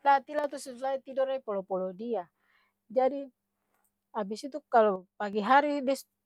la tila tu sesuai tidor lai polo-polo dia, jadi, abis itu kalo pagi hari de su